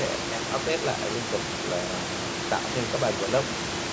thể em update lại liên tục hoặc là tạo thêm các bài blog